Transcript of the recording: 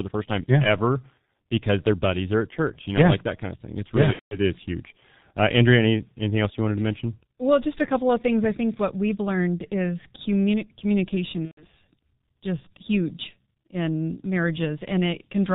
the first time yeah. ever because their buddies are at church, you know, yeah. like that kind of thing. It's really, is huge. Uh, Andrea, any, anything else you wanted to mention? Well, just a couple of things. I think what we've learned is communi- communication is just huge in marriages and it can